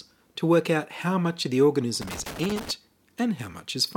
to work out how much of the organism is ant and how much is